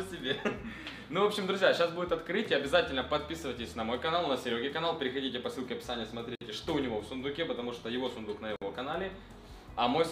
себе. Ну, в общем, друзья, сейчас будет открытие. Обязательно подписывайтесь на мой канал, на Сереги канал. Переходите по ссылке в описании, смотрите, что у него в сундуке, потому что его сундук на его канале, а мой